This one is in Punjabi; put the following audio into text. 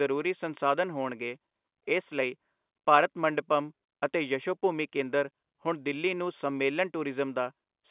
ਜ਼ਰੂਰੀ ਸੰਸਾਧਨ ਹੋਣਗੇ, ਇਸ ਲਈ ਭਾਰਤ ਮੰਡਪਮ ਅਤੇ ਯਸ਼ੋਭੂਮੀ ਕੇਂਦਰ ਹੁਣ ਦਿੱਲੀ ਨੂੰ ਸੰਮੇਲਨ ਟੂਰਿਜ਼ਮ ਦਾ